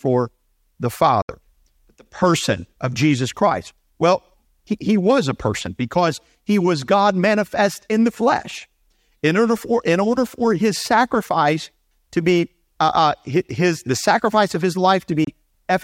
for the Father, the person of Jesus Christ. Well, he, he was a person because he was God manifest in the flesh. In order for, in order for his sacrifice to be uh, uh, his the sacrifice of his life to be